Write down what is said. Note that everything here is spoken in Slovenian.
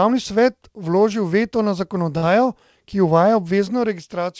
svet vložil veto na zakonodajo, ki uvaja obvezno registracijo